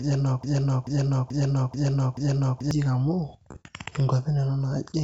amu inkuapi nena naajing